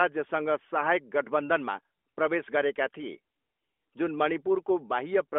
साम्राज्यसँग सहायक गठबन्धनमा प्रवेश गरेका थिए, जुन मणिपुरको बाह्य